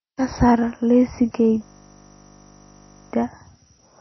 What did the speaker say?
ka saar liiska kaydka